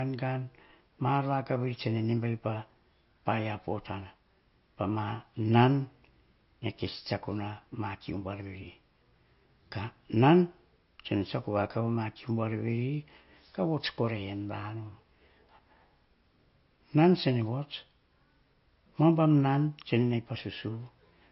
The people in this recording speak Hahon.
gangan ma ar vakav veri tsene kes tsiako nu a ma kiu boar veri kavots korai en vanu nan tsene vots maubam nan tsene na, pa susuvu